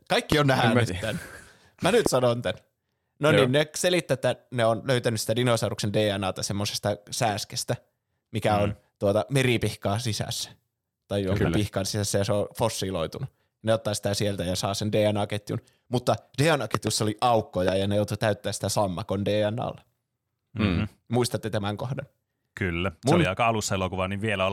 Kaikki on nähnyt mä tämän. Mä nyt sanon tämän. No niin, ne selittää, että ne on löytänyt sitä dinosauruksen DNAta semmoisesta sääskestä, mikä mm. on tuota meripihkaa sisässä. Tai jonkun Kyllä. pihkan sisässä ja se on fossiiloitunut ne ottaa sitä sieltä ja saa sen DNA-ketjun. Mutta DNA-ketjussa oli aukkoja ja ne joutui täyttää sitä sammakon DNAlla. Mm-hmm. Muistatte tämän kohdan? Kyllä. Se Mun... oli aika alussa elokuva, niin vielä